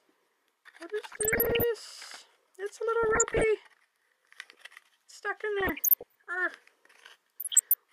What is this? It's a little rupee stuck in there. Urgh. Er.